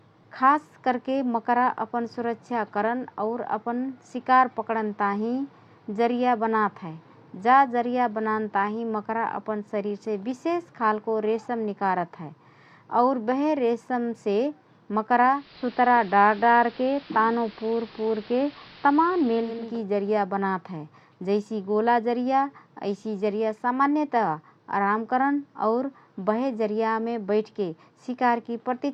खास करके मकरा अपन सुरक्षा करन और अपन शिकार पकडन ताहिँ जरिया बनात हए । जा जरिया बनान ताहिँ मकरा अपन शरीरसे विशेष खालको रेशम निकरात हए और बेहे रेशमसे मकरा सुतरा डार डारके तानो पुर पुरके तमान मेलकी जरिया बनात हए । जैसि: गोला जरिया: ऐसि जरिया सामान्यत: आराम करन और बहे जरियामे बैठके शिकारकी प्रतिक्षा